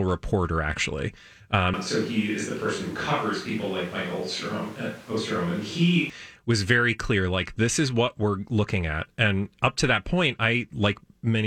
reporter actually. Um, so he is the person who covers people like Michael Osterholm, uh, Osterholm, and he was very clear. Like this is what we're looking at, and up to that point, I like many